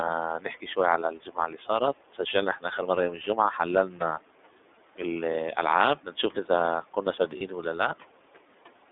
نحكي شوي على الجمعة اللي صارت سجلنا احنا آخر مرة يوم الجمعة حللنا الألعاب بدنا نشوف إذا كنا صادقين ولا لأ